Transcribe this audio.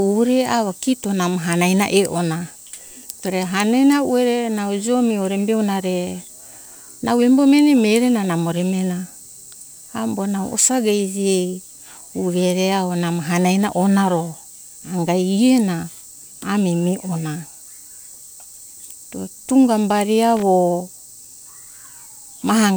vovu re avo kito namo hanana e ona eto re hanana ue re nau jo miho umbe ona re nau embo meni mihere namo re mihe na ambo nau osaga iji ue re avo namo hanana ona ro anga e ena ami mihe ona tunga bari avo maha